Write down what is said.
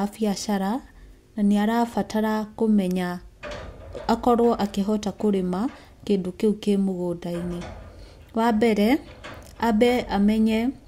biacara na nĩ arabatara kũmenya akorwo akĩhota kũrĩma kĩndũ kĩu kĩ mũgũnda-inĩ. Wa mbere ambe amenye